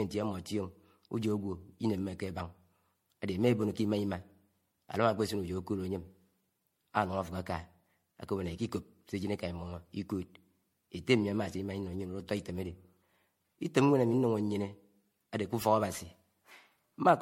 áyié ntié ám̱m̱o̱ átié ujó agẃọ iṉéméké abe ema ebono ké ima- ima álám akpesi̱n úyo̱ ákód alam ano̱n aehe aka llikóp śé áyeṉeḵa, ámḿo̱ i̱kọ́d. éṯte ámi̱ ama asima ińn ýiéṉ ùto̱ item̱ áde item uwé uwén ám̱ nńuho̱ yene āde̱ kẹ úfo̱ṉ Awasi, m̱m̱á